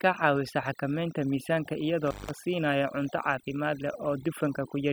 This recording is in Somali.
ka caawisaa xakamaynta miisaanka iyadoo siinayo cunto caafimaad leh oo dufanku ku yar